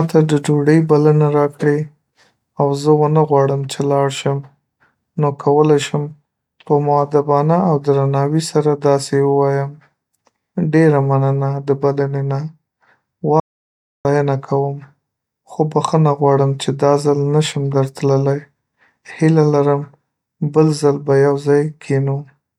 ماته د ډوډۍ بلنه راکړي او زه ونغواړم چې لاړشم، نو کولی شم په مؤدبانه او درناوي سره داسې ووایم: ډیره مننه د بلنې نه، ستاینه کوم، خو بښنه غواړم چې دا ځل نه شم درتللی. هیله لرم بل ځل به یو ځای کینو.